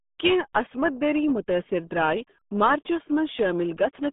کینٛہہ عَصمَت دٔری متٲثر درٲے مارچَس منٛز شٲمِل گَژُھنہٕ